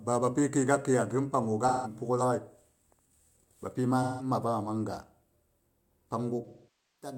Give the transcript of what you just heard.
bapi khi ga khiya ghin pangu ga pukhu laaghai, bapi ma mabbangha manga, pang gu takga